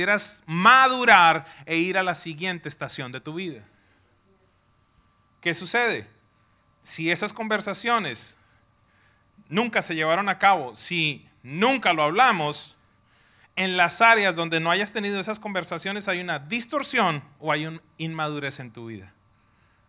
pudieras madurar e ir a la siguiente estación de tu vida. ¿Qué sucede? Si esas conversaciones nunca se llevaron a cabo, si nunca lo hablamos, en las áreas donde no hayas tenido esas conversaciones hay una distorsión o hay una inmadurez en tu vida.